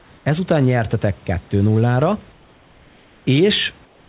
Ezután nyertetek 2-0-ra, és